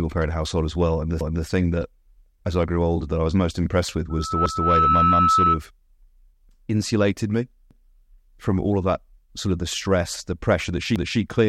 parent household as well, and the thing that as I grew older that I was most impressed with was the way that my mum sort of insulated me from all of that sort of the stress, the pressure that she clearly